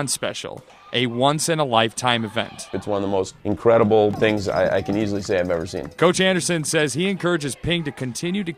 special, a once in a lifetime event. It's one of the most incredible things I, I, can easily say I've ever seen. Coach Anderson says he encourages Ping to continue to